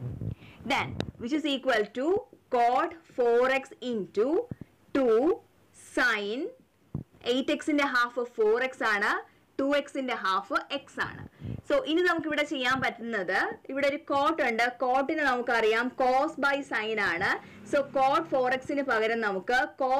then which is equal to cot 4x into 2 sin 8x-ന്റെ half 4x ആണ് 2x-ന്റെ half x ആണ് so ഇനി നമുക്ക് ഇവിടെ ചെയ്യാൻ പറ്റുന്നത് ഇവിടെ ഒരു കോട്ട് ഉണ്ട് കോട്ടിന് നമുക്കറിയാം കോസ് ബൈ സൈൻ ആണ് സോ കോട്ട് ഫോർ എക്സിന് പകരം നമുക്ക് കോസ്